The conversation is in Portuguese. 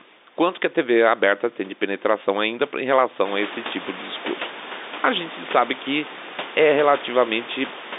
quanto que a TV aberta tem de penetração ainda em relação a esse tipo de discurso a gente sabe que é relativamente